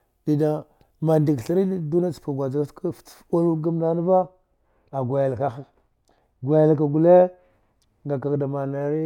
dida mandika thara ɗa niduna pka gwajgaft kafta oul gam nanava a gwil kah gwil ka gule nga ka da manare